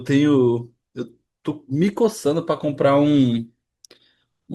tenho, eu tô me coçando para comprar um,